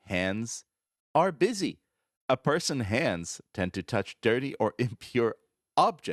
hands are busy. A person's hands tend to touch dirty or impure objects,